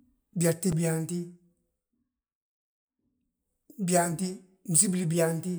byalti byaanti, msibili byaanti,